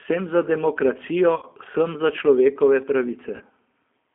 Sem za demokracijo, sem za človekove pravice.